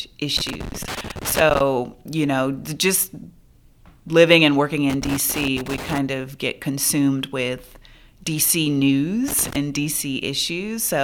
issues. So, you know, just living and working in DC, we kind of get consumed with DC news and DC issues.